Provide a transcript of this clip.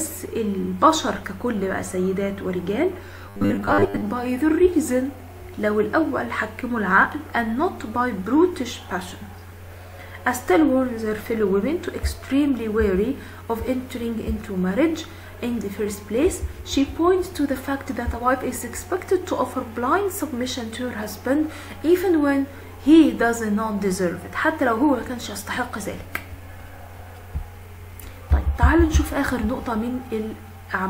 بس البشر ككل بقى سيدات ورجال we're guided by the reason لو الأول حكموا العقل and not by brutish passion I still warn their fellow women to extremely wary of entering into marriage In the first place, she points to the fact that a wife is expected to offer blind submission to her husband even when he does not deserve it حتى لو هو كانش يستحق ذلك طيب تعالوا نشوف آخر نقطة من الأعمال